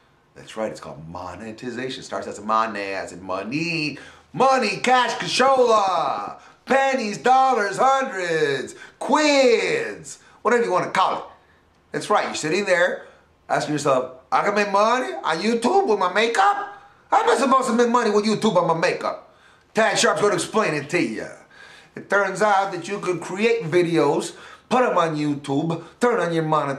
That's right, it's called monetization. Starts as money, as in money, money, cash, cashola, pennies, dollars, hundreds, quids, whatever you want to call it. That's right, you're sitting there asking yourself, I can make money on YouTube with my makeup? How am I supposed to make money with YouTube on my makeup? Tad Sharpe's going to explain it to you. It turns out that you could create videos, put them on YouTube, turn on your